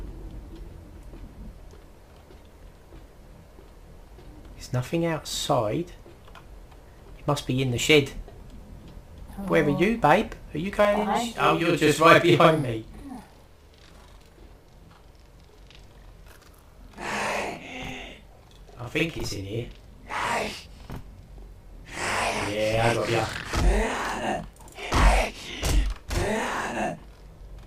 There's nothing outside. It must be in the shed. Oh. Where are oh. you, babe? Are you going behind in the shed? Oh, you're just right behind me. I think it's in here. Yeah, I got ya.